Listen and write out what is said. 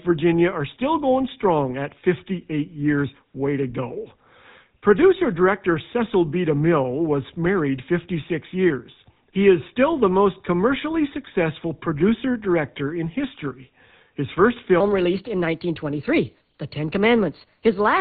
Virginia are still going strong at 58 years. Way to go. Producer director Cecil B. DeMille was married 56 years. He is still the most commercially successful producer director in history. His first film released in 1923, The Ten Commandments. His last